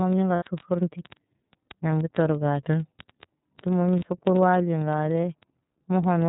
mɔr ɲɛ ŋa sufur n ti. Ɲaa gə tɔr gato n tum mɔɲɛ sukur wa ɟ-aŋga le m uhon